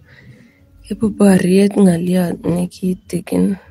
Ipu poryet ng'alyot ne kitikin.